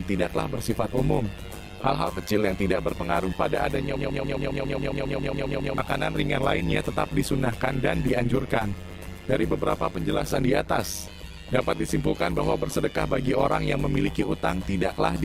tidaklah bersifat umum. Hal-hal kecil yang tidak berpengaruh pada adanya makanan ringan lainnya tetap disunahkan dan dianjurkan. Dari beberapa penjelasan di atas, dapat disimpulkan bahwa bersedekah bagi orang yang memiliki utang tidaklah